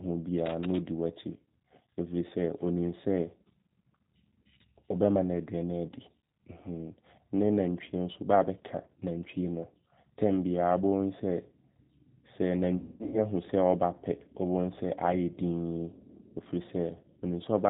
wo biara na ɔdi w'akyi. Firi sɛ, ɔnim sɛ, wobɛma no aduane adi Ne nantwie nso bɛ a bɛka nantwie no, berɛ biaa wobɛhu sɛ, sɛ nantwie no nya hu sɛ ɔɔba pɛ, wobɛhu sɛ aayɛ dinn. Ɛfiri sɛ, ɔnim sɛ ɔɔba